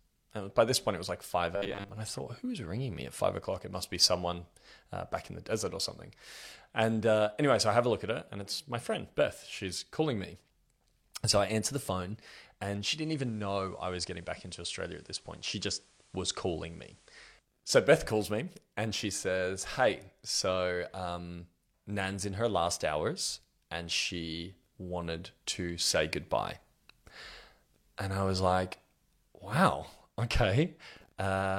and by this point, it was like 5 a.m. And I thought, who is ringing me at 5 o'clock? It must be someone uh, back in the desert or something. And uh, anyway, so I have a look at her, and it's my friend, Beth. She's calling me. so I answer the phone, and she didn't even know I was getting back into Australia at this point. She just was calling me. So Beth calls me, and she says, hey, so um, Nan's in her last hours, and she wanted to say goodbye. And I was like, wow, okay, uh,